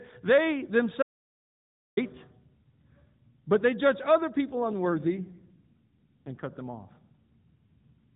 they themselves right, but they judge other people unworthy and cut them off.